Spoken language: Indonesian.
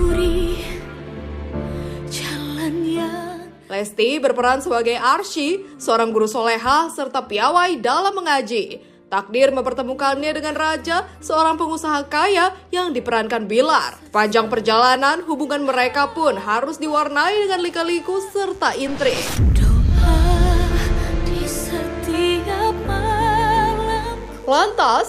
Lesti berperan sebagai Arshi, seorang guru soleha serta piawai dalam mengaji. Takdir mempertemukannya dengan Raja, seorang pengusaha kaya yang diperankan Bilar. Panjang perjalanan, hubungan mereka pun harus diwarnai dengan lika-liku serta intrik. Lantas,